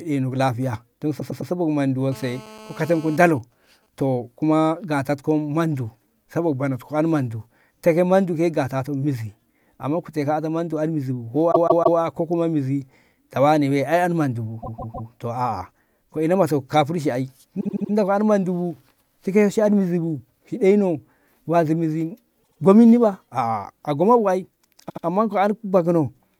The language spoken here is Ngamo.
ɗono lafiya dan sabab mondu wanse ko kaza ndalo to kuma gatatkoi mondu sabab banatko han mandu take monduke gatato mizi amma kute ka'a ta mondu an mizii ko'a ko kuma mizi kawani'e ai an mondubu to aa ko ina moto kafurci tinda ko andi mondubu shike shi andi mizibu shiɗeno wara mizi gomminba aa a gomabu ai amma ko an bobno